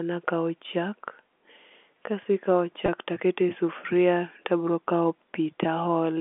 mana kaw chak. Kasekaw chak to akete sufria to abiro kaw pi to a ole.